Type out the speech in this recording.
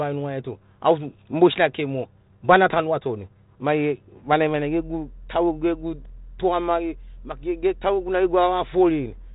nuḡariai tu au tu moḡesina kekei mo bana tanu atoni mai vanaḡi- vanaḡi ḡegu tauḡegu ḡegu tuḡamaḡi maki tauḡeguna ḡegu avaḡa- foforirini.